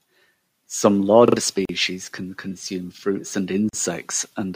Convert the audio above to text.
Some larger species can consume fruits and insects, and